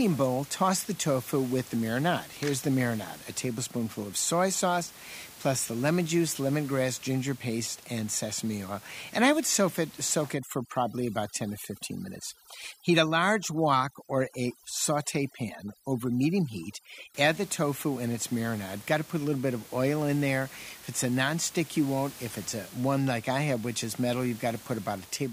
bowl, toss the tofu with the marinade. Here's the marinade a tablespoonful of soy sauce, plus the lemon juice, lemongrass, ginger paste, and sesame oil. And I would soak it, soak it for probably about 10 to 15 minutes. Heat a large wok or a saute pan over medium heat. Add the tofu and its marinade. Got to put a little bit of oil in there. If it's a non-stick, you won't. If it's a one like I have, which is metal, you've got to put about a